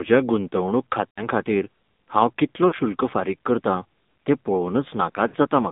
म्हज्या गुंतवणूक खात्यांखातीर हांव कितलो शुल्क फारीक करतां तें पळोवन नाकाच जाता